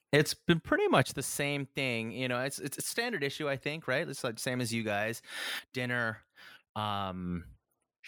it's been pretty much the same thing. You know, it's it's a standard issue, I think, right? It's like same as you guys, dinner, um,